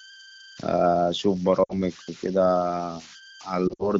آه، اشوف برامج وكده على الوورد